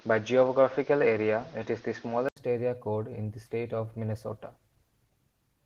By geographical area, it is the smallest area code in the state of Minnesota.